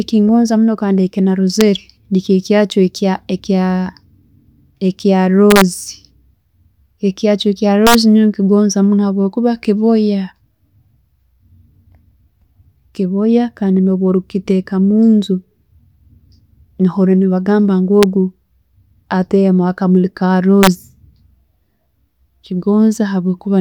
Kyengonza munno kandi kyenarozere nikyo e' kyakyo ekya, ekya rose. Ekyakyo ekya rose nkigonza munno hakwokuba kibooya kandi no'bworikiteeka munju, no'huura ne'bagamba nti ogwo atteiremu akamuli ka rose. Nkigonza habwo'kuba